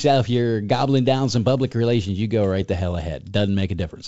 yourself you're gobbling down some public relations, you go right the hell ahead. Doesn't make a difference.